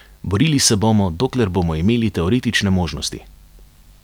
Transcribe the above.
Borili se bomo, dokler bomo imeli teoretične možnosti.